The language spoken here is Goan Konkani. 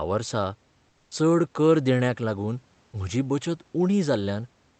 वर्सा चड कर देण्याक लागून म्हजी बचत उणी जाल्ल्यान